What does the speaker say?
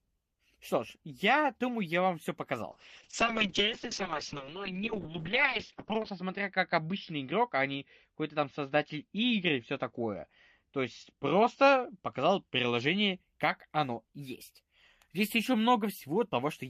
Что ж, я думаю, я вам все показал. Самое интересное, самое основное, не углубляясь, а просто смотря как обычный игрок, а не какой-то там создатель игры и все такое. То есть просто показал приложение, как оно есть. Здесь еще много всего того, что